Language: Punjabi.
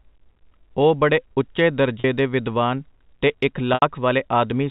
ਉਹ ਬੜੇ ਉਚੇ ਦਰਜੇ ਦੇ ਵਿਦਵਾਨ ਤੇ ਇਖਲਾਕ ਵਾਲੇ ਆਦਮੀ